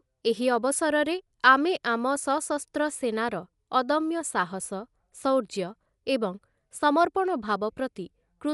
ଏହି ଅବସରରେ ଆମେ ଆମ ସଶସ୍ତ୍ର ସେନାର ଅଦମ୍ୟ ସାହସ, ଶୌର୍ଯ୍ୟ ଏବଂ ସମର୍ପଣ ଭାବ ପ୍ରତି